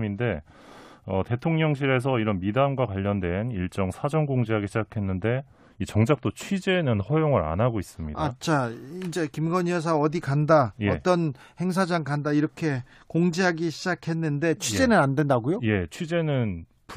미담인데 어, 대통령실에서 이런 미담과 관련된 일정 사전 공지하기 시작했는데 이 정작 또 취재는 허용을 안 하고 있습니다. 아자 이제 김건희 여사 어디 간다, 예. 어떤 행사장 간다 이렇게 공지하기 시작했는데 취재는 예. 안 된다고요? 예, 취재는